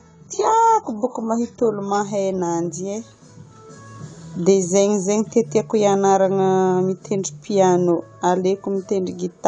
tiako boko mahita olo mahay ananjy i e. Dia zegny zegny tsy tiako ianarana piano. Aleoko mitendry